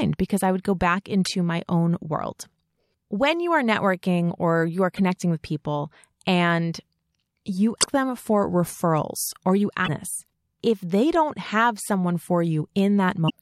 because I would go back into my own world. When you are networking or you are connecting with people and you them for referrals or you ask business, if they don't have someone for you in that